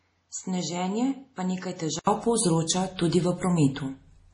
Sneženje pa nekaj težav povzroča tudi v prometu.